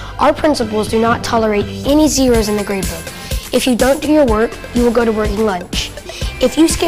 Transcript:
Our principals do not tolerate any zeros in the gradebook. If you don't do your work, you will go to working lunch. If you skip